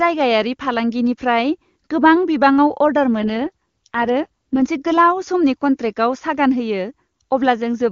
जायगायारि फालांगिनिफ्राय गोबां बिबाङाव अर्डार मोनो आरो मोनसे गोलाव समनि कन्ट्रेक्टआव सागान होयो, अब्ला जों